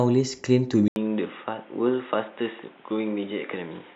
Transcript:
lays claim to being the fat world's fastest growing major economy